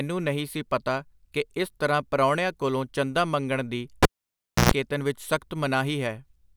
ਮੈਨੂੰ ਨਹੀਂ ਸੀ ਪਤਾ ਕਿ ਇਸ ਤਰ੍ਹਾਂ ਪਰਾਹੁਣਿਆਂ ਕੋਲੋਂ ਚੰਦਾ ਮੰਗਣ ਦੀ ਸ਼ਾਂਤੀਨਿਕੇਤਨ ਵਿਚ ਸਖਤ ਮਨਾਹੀ ਹੈ.